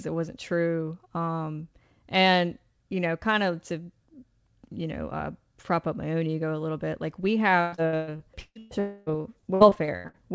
it wasn't true um and you know kind of to you know uh prop up my own ego a little bit. Like we have the peep show welfare,